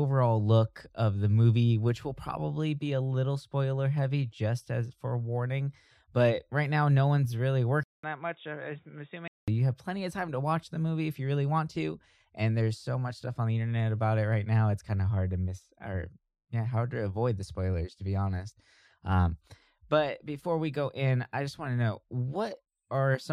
overall look of the movie, which will probably be a little spoiler heavy, just as for warning. But right now, no one's really working that much, uh, I'm assuming. So you have plenty of time to watch the movie if you really want to. And there's so much stuff on the internet about it right now, it's kind of hard to miss or yeah, hard to avoid the spoilers, to be honest. Um, but before we go in, I just want to know what are some